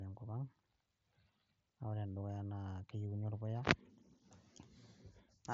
tenkop ang' naa ore ene dukuya naa keyieuni orpuya, naa